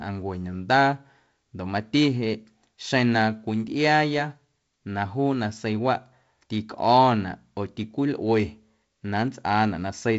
nnꞌaⁿncue ñomndaa ndoꞌ mati jeꞌ xeⁿ na cwintꞌiaaya na juu naseiwaꞌ ticꞌo̱naꞌ oo ticwilꞌue na nntsꞌaanaꞌ nasei